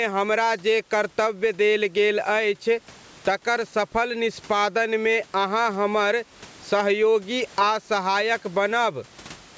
हमरा जे कर्तव्य देल गेल अछि तकर सफल निष्पादनमे अहाँ हमर सहयोगी आ सहायक बनब।